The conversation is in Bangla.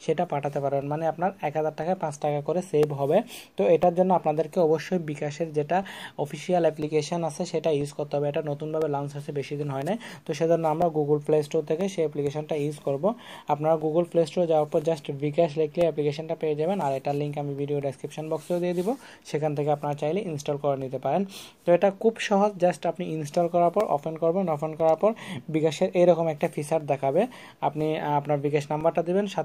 সেটা পাঠাতে পারবেন মানে আপনার এক হাজার টাকায় পাঁচ টাকা করে সেভ হবে তো এটার জন্য আপনাদেরকে অবশ্যই বিকাশের এর যেটা অফিসিয়াল অ্যাপ্লিকেশান আছে সেটা ইউজ করতে হবে এটা নতুনভাবে লঞ্চ হয়েছে বেশি দিন হয় নাই তো সেজন্য আমরা গুগল প্লে স্টোর থেকে সেই অ্যাপ্লিকেশানটা ইউজ করব আপনারা গুগল প্লে স্টোরে যাওয়ার পর জাস্ট বিকাশ লিখলে অ্যাপ্লিকেশানটা পেয়ে যাবেন আর এটার লিঙ্ক আমি ভিডিও ডেসক্রিপশন বক্সেও দিয়ে দিব সেখান থেকে আপনারা চাইলে ইনস্টল করে নিতে পারেন তো এটা খুব সহজ জাস্ট আপনি ইনস্টল করার পর ওপেন করবেন ওপেন করার পর বিকাশের এরকম একটা ফিচার দেখাবে আপনি আপনার বিকাশ নাম্বারটা দেবেন সাথে